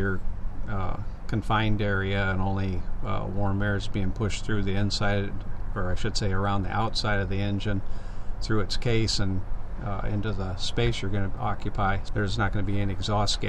your uh, confined area and only uh, warm air is being pushed through the inside or I should say around the outside of the engine through its case and uh, into the space you're going to occupy. There's not going to be any exhaust